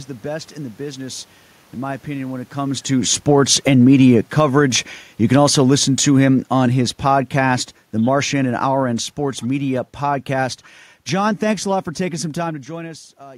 the best in the business, in my opinion, when it comes to sports and media coverage. You can also listen to him on his podcast, the Marchand and Ourand Sports Media Podcast. John, thanks a lot for taking some time to join us. Uh,